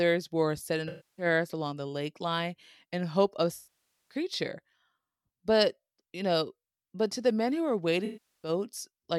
others were setting terraces along the lake line in hope of creature. But, you know, but to the men who were waiting boats, like